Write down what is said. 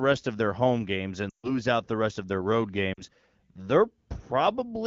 rest of their home games and lose out the rest of their road games, they're probably